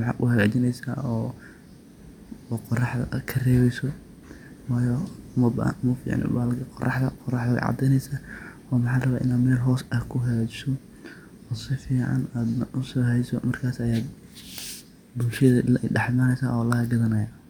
maxa uhagajineysa oo qoraxda karebeyso wayo umaficno bahalka qoraxda, qoraxda wey cadeneysa oo mxa laraba ina mel hoos aa kuhagajiso oo sfcn aadna usoheyso markas ayaad bulshada la dhax imaneysa oo laga gadanaya.